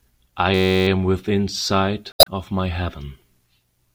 I am within sight of my heaven.